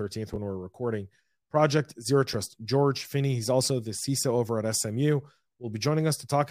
13th when we're recording. Project Zero Trust, George Finney. He's also the CISO over at SMU. Will be joining us to talk